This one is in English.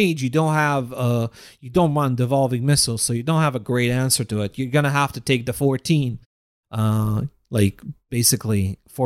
Mage, you don't have uh you don't run devolving missiles, so you don't have a great answer to it. You're gonna have to take the fourteen, uh, like basically